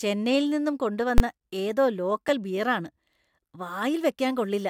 ചെന്നൈയിൽ നിന്നും കൊണ്ടുവന്ന ഏതോ ലോക്കൽ ബിയർ ആണ്; വായിൽ വെക്കാൻ കൊള്ളില്ല.